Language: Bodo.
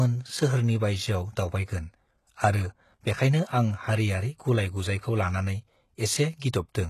सोहोरनि बायजोआव दावबायगोन आरो बेखायनो आं हारियारि गुलाय-गुजायखौ लानानै एसे गिदबदों।